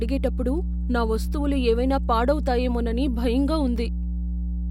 కడిగేటప్పుడు నా వస్తువులు ఏవైనా పాడవుతాయేమోనని భయంగా ఉంది.